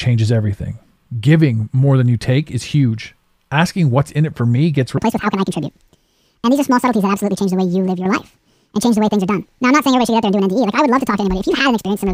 changes everything. Giving more than you take is huge. Asking what's in it for me gets replaced with how can I contribute? And these are small subtleties that absolutely change the way you live your life and change the way things are done. Now, I'm not saying everybody should get out there and do an NDE. Like, I would love to talk to anybody. If you've had an experience similar to